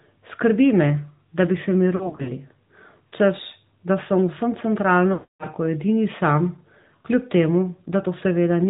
Skrbi me, da bi se mi rogali, češ da sem v vsem Centralnem parku edini sam, kljub temu, da to seveda